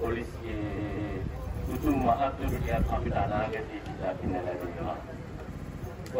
පොලිසියේ උතුම් මහත්තුරුටියක් අපිට අනාගතයේ දකින්න ලැබෙනවා.